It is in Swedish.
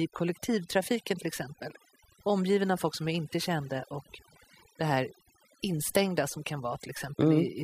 kollektivtrafiken till exempel. Omgiven av folk som jag inte kände och det här instängda som kan vara till exempel mm. i, i,